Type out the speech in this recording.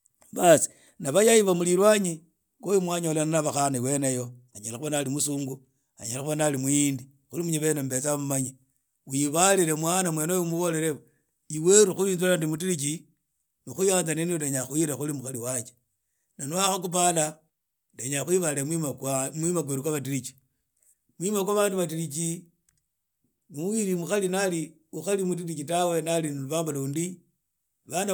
Baas na baye bali mli elwanyi mwanyolana na wakhanaiwene eyo inyala khuba na yali musungu inyala khuba ni yali mhindi khuli munye bene mbeza mumanyi wibalile mwana wene uyu umbolile iweru khuli inze nu mudiriji ndenys khukhuhils kuli mkhsri wanje n ani wakhakhubala ndenya khwibale mwima kwa mwima khweru kwa badiriji mwima khwa bandu badiriji ni ohili mkhari akhiri mudiriji tawe na ali wo lubambo lundi ban aba